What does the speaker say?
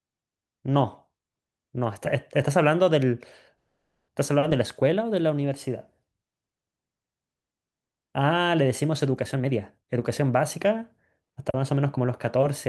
No, no, está- est- estás hablando del, ¿estás hablando de la escuela o de la universidad? Ah, le decimos educación media. Educación básica hasta más o menos como los 14